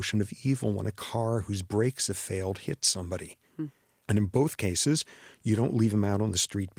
notion of evil when a car whose brakes have failed hits somebody. Hmm. And in both cases, you don't leave them out on the street